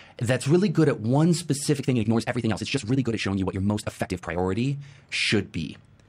that's really good at one specific thing and ignores everything else. It's just really good at showing you what your most effective priority should be.